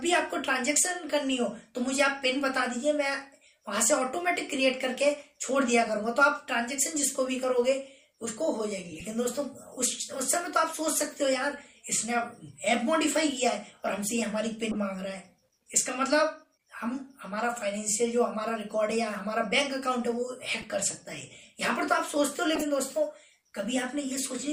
भी आपको ट्रांजेक्शन करनी हो तो मुझे आप पिन बता दीजिए मैं वहाँ से ऑटोमेटिक क्रिएट करके छोड़ दिया करूँगा तो आप ट्रांजेक्शन जिसको भी करोगे उसको हो जाएगी लेकिन दोस्तों उस उस समय तो आप सोच सकते हो यार इसने ऐप मॉडिफाई किया है और हमसे हमारी पिन मांग रहा है इसका मतलब हम हमारा फाइनेंशियल जो हमारा रिकॉर्ड है या हमारा बैंक अकाउंट है वो हैक कर सकता है यहाँ पर तो आप सोचते हो लेकिन दोस्तों कभी आपने ये सोचने